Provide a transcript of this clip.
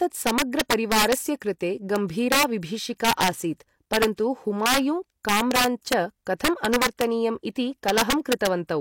समग्रपरिवारस्य कृते गम्भीरा विभीषिका आसीत्, परन्तु हुमायून्, काम्रान् च कथम् अनुवर्तनीयम् इति कलहं कृतवन्तौ।